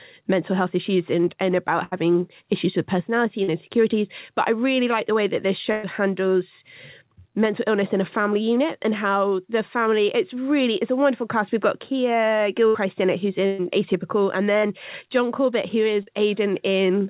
mental health issues and, and about having issues with personality and insecurities. But I really like the way that this show handles mental illness in a family unit and how the family it's really it's a wonderful cast we've got Keir Gilchrist in it who's in atypical and then john corbett who is Aidan in